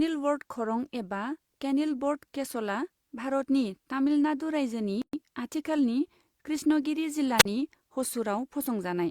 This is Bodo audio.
केनिलवर्थ ख'रं एबा केनिलबर्थ केस'लआ भारतनि तामिलनादु रायजोनि आथिखालनि कृष्णगिरि जिलानि ह'सुरआव फसंजानाय।